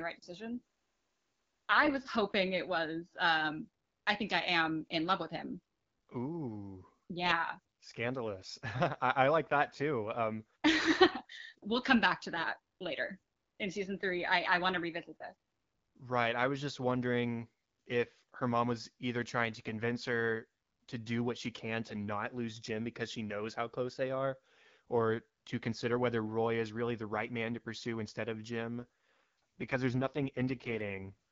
right decision. I was hoping it was, um, I think I am in love with him. Ooh. Yeah. Scandalous. I-, I, like that too. Um... we'll come back to that later in season three. I, I want to revisit this. Right. I was just wondering if her mom was either trying to convince her to do what she can to not lose Jim because she knows how close they are, or to consider whether Roy is really the right man to pursue instead of Jim, because there's nothing indicating